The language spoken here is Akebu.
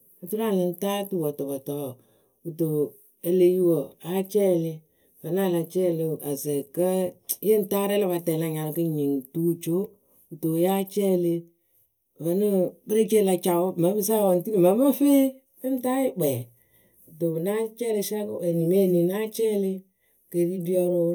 oturu a lɨŋ taa tupɔtɔpɔtɔɔ kɨto e le yi wɔɔ áa cɛɛlɩ vǝ́nɨ a la cɛɛlɩ wǝǝ asɛ kǝ́ yɨŋ taa rɛ la pa tɛlɩ lä nyarɨ kɨ ŋ nyɩŋ tuu wɨ co kɨto yáa cɛɛlɩ. vǝ́nɨ perecee la ca oo ŋmɨ kɨsa wǝǝ ŋ́tini ŋmɨ mɨ ŋ fɨ yɨɨ nɨŋ taa yɨ kpɛɛ, kɨto náa cɛɛlɩ schakɨ eni mɨ eni náa cɛɛlɩ. wɨ ke ri ɖiɔrǝ oo